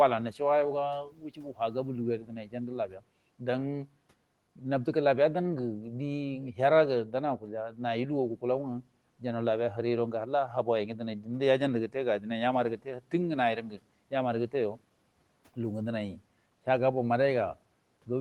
wallannə ce ayan ga wucebu waha gabow lugu ya gərə yəjan də labiya dan nante kibabiya dan ngə die herra gə dan’a akulja narə lugu guku law ngwə. Gəjanna labiya hərə yurongə habaay ngə diendə dənay yajan də gəe ga yamarə gəteyo tun ngnay r-ngal ya marə gəteyo lungu dənay yaha gabow maday ga,